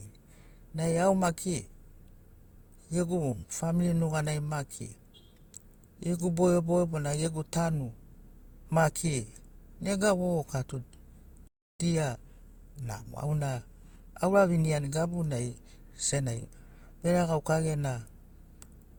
nai au maki gegu famiri nuganai maki gegu bogeboge bona gegu tanu maki nega vovoka tu dia namo auna auraviniani gabuna senagi veregauka gena